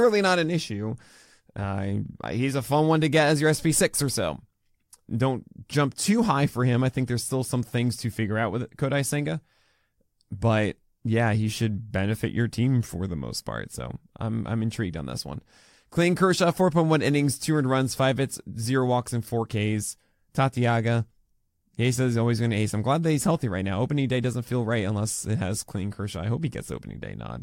not an issue. Uh, he's a fun one to get as your SP six or so. Don't jump too high for him. I think there's still some things to figure out with Kodai Senga, but yeah, he should benefit your team for the most part. So I'm I'm intrigued on this one. Clayton Kershaw, 4.1 innings, two earned runs, five hits, zero walks, and four Ks. Tatiaga, the ace is always going to ace. I'm glad that he's healthy right now. Opening day doesn't feel right unless it has Clayton Kershaw. I hope he gets opening day nod.